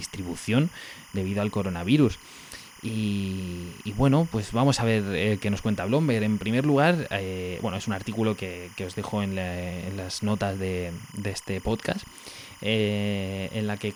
distribución debido al coronavirus. Y, bueno, pues vamos a ver eh, qué nos cuenta Blomberg. En primer lugar, eh, bueno, es un artículo que, os dejo en, las notas de, este podcast, eh, en la que